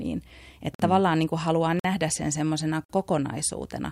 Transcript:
että mm. tavallaan niin kuin haluaa nähdä sen semmoisena kokonaisuutena,